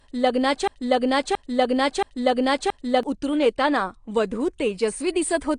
लग्नाच्या उतरून येताना वधू तेजस्वी दिसत